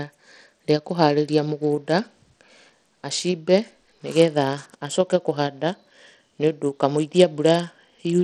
rĩa kũharĩria mũgũnda acimbe nĩgetha acoke kũhanda nĩũndũ kamũiria mbura